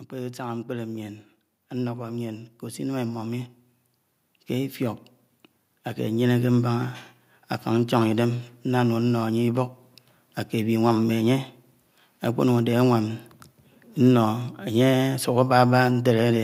akpe sáhá akpele mien alókó mien kóp se inám imọ mi ke ifiok áke nneneke mbáná afáng nchọn idém nná nún no anye ibọk áke áwi iwám mme anye akpenuk áde áwám nno ánye ásúk abábá ntéle délé